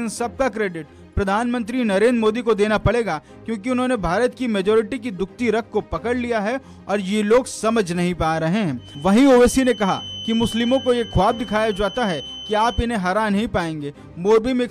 इन सबका क्रेडिट प्रधानमंत्री नरेंद्र मोदी को देना पड़ेगा क्योंकि उन्होंने भारत की मेजोरिटी की दुखती रख को पकड़ लिया है और ये लोग समझ नहीं पा रहे हैं वहीं ओवैसी ने कहा कि मुस्लिमों को ये ख्वाब दिखाया जाता है कि आप इन्हें हरा नहीं पाएंगे मोरबी में